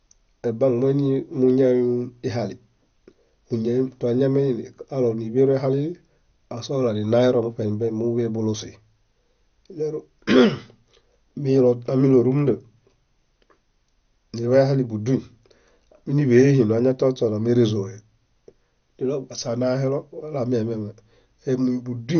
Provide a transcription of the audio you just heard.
Ébãk moini muñawum ihali. Múñawum toañameinialo níḃero ehalili, asohula niźaninaero muṗe níźanimḃe buluusi. Milo ámilorumunda niḃay ehali búduy, níḃee hinum añatiaśona mérezohe niɭo aśe anahelo wala miememe témibuduy